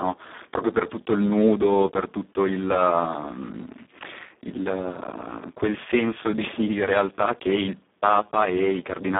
no? proprio per tutto il nudo, per tutto il... Um, il, quel senso di realtà che il Papa e i cardinali